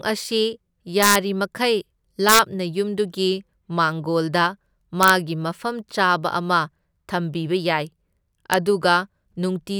ꯑꯁꯤ ꯌꯥꯔꯤꯃꯈꯩ ꯂꯥꯞꯅ ꯌꯨꯝꯗꯨꯒꯤ ꯃꯥꯡꯒꯣꯜꯗ ꯃꯥꯒꯤ ꯃꯐꯝ ꯆꯥꯕ ꯑꯃ ꯊꯝꯕꯤꯕ ꯌꯥꯏ, ꯑꯗꯨꯒ